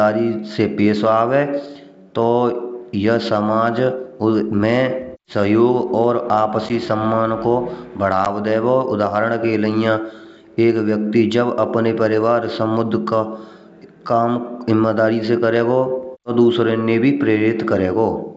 से पेश आवे तो यहाँ समाज में सहयोग और आपसी सम्मान को बढ़ावा देगा। उदाहरण के लिए एक व्यक्ति जब अपने परिवार समूह का काम जिम्मेदारी से करेगा तो दूसरों को भी प्रेरित करेगा।